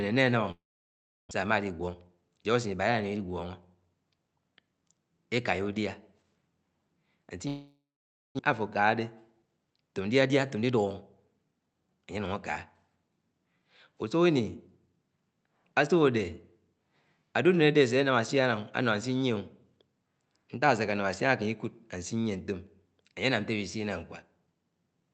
ánénám a sáa ámáligúọ ékáyá údíá ànsiñyie àfó káhádé "tóm diadiá tóm lidúk” ánye ñung aka. Úsúkini ándé únén àdé áséánàm àsian ànọ áninyéré. Ñtãk ásékénám ásian akama ikúd ànsinyie ñtóm añye ànám ñté áwie siñe ñkwa